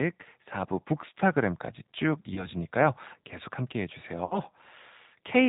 4부 북스타그램까지 쭉 이어지니까요. 계속 함께 해주세요.